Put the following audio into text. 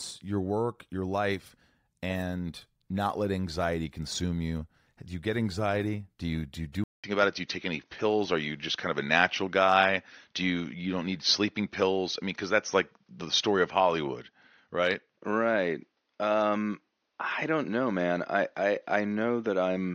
your work, your life, and not let anxiety consume you? Do you get anxiety? Do you do you do anything about it? Do you take any pills? Are you just kind of a natural guy? Do you you don't need sleeping pills? I mean, because that's like the story of Hollywood, right? Right. Um, I don't know, man. I, I, I know that I'm